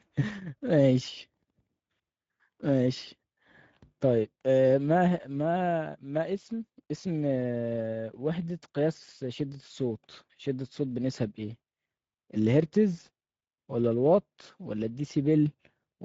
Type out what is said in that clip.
ماشي ماشي طيب آه، ما ما ما اسم اسم آه، وحدة قياس شدة الصوت شدة الصوت بنقيسها بإيه الهرتز ولا الوات ولا الديسيبل